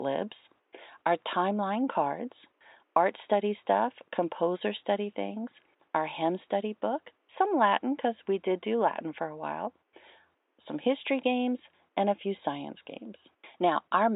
Libs, our timeline cards, art study stuff, composer study things, our hymn study book, some Latin, because we did do Latin for a while, some history games, and a few science games. Now, our